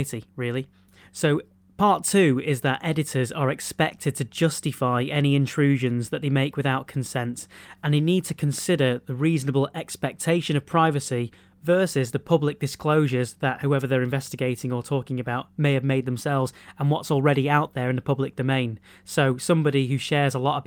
really. So Part two is that editors are expected to justify any intrusions that they make without consent, and they need to consider the reasonable expectation of privacy versus the public disclosures that whoever they're investigating or talking about may have made themselves and what's already out there in the public domain. So, somebody who shares a lot